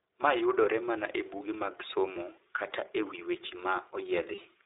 Ma yudore mana e buge mag somo kata e wi weche ma oyiedhi.